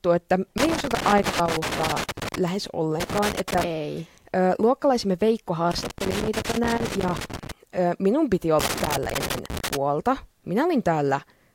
että me ei osata aikatauluttaa lähes ollenkaan, että ei luokkalaisimme Veikko haastatteli meitä tänään ja minun piti olla täällä ennen puolta. Minä olin täällä